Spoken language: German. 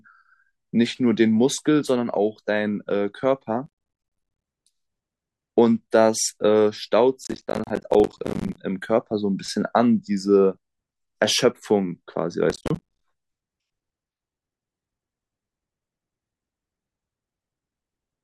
nicht nur den Muskel, sondern auch dein äh, Körper. Und das äh, staut sich dann halt auch im, im Körper so ein bisschen an, diese Erschöpfung quasi, weißt du?